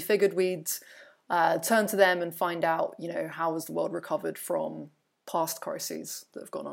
figured we'd uh, turn to them and find out, you know, how has the world recovered from past crises that have gone